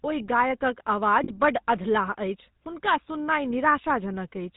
ओहि गायकक आवाज बड्ड अधलाह अछि। हुनका सुननाइ निराशाजनक अछि।